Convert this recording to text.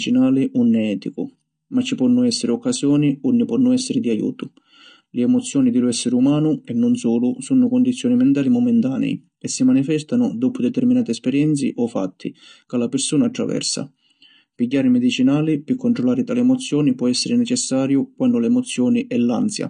midicinali ‘un è eticu ma ci ponnu essiri occasioni unni ponnu essiri di ajutu. Li emozioni di lu essiri umanu (e 'un sulu) sunnu condizioni mentali momentanei e si manifestanu doppu determinati esperienzi o fatti ca la pirsuna attraversa. Pigghiari midicinali pi controllari tali emozioni pò essiri necessariu quannu l’emozioni è l’ansia.